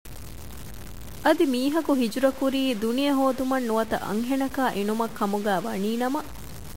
އަދި މީހަކު ހިޖުރަ ކުރީ ދުނިޔެ ހޯދުމަށް ނުވަތަ އަންހެނަކާ އިނުމަށް ކަމުގައި ވަނީ ނަމަ